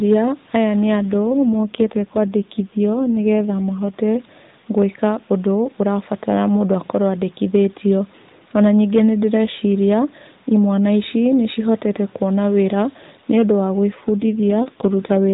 aya nĩ andũ mokĩte kwandĩkithio, nĩgetha mahote gũĩka ũndũ ũrabatara mũndũ akorwo andĩkithĩtio. Ona ningĩ nĩndĩreciria imwana ici nĩcihotete kuona wĩra, nĩũndũ wa gũĩbundithia kũruta wĩra